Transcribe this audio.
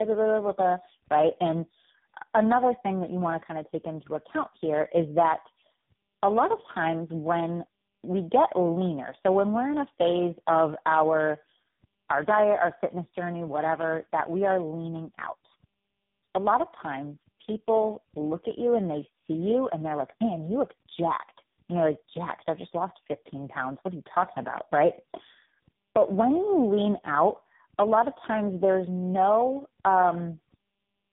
blah blah blah blah right and another thing that you want to kind of take into account here is that a lot of times when we get leaner so when we're in a phase of our our diet our fitness journey whatever that we are leaning out a lot of times people look at you and they see you and they're like man you look jacked and you're like, jacked, I've just lost 15 pounds. What are you talking about? Right. But when you lean out, a lot of times there's no, um,